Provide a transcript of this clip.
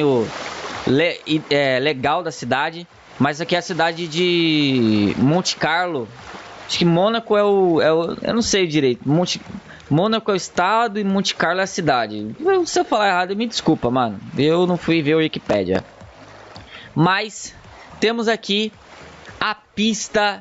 le é, legal da cidade, mas aqui é a cidade de Monte Carlo. Acho que Mônaco é o, é o... Eu não sei direito. Monte... Mônaco é o estado e Monte Carlo é a cidade. Se eu falar errado, me desculpa, mano. Eu não fui ver o Wikipedia. Mas temos aqui a pista